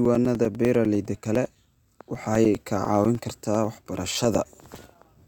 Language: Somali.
diiwaannada beeralayda kale waxay kaa caawin kartaa waxbarashada.